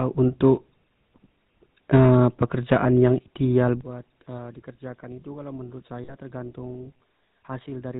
untuk pekerjaan yan ideal buat di kerjakan itu kalau menurut saya tergantung hasil dari